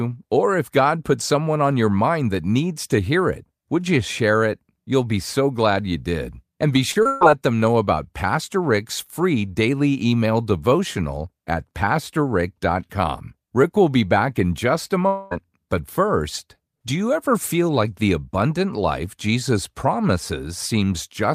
you, or if God put someone on your mind that needs to hear it, would you share it? You'll be so glad you did. And be sure to let them know about Pastor Rick's free daily email devotional at pastorrick.com. Rick will be back in just a moment, but first, do you ever feel like the abundant life Jesus promises seems just